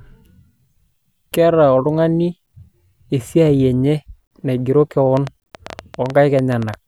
keeta oltung'ani esiai enye naigero keon o nkaek enyenak.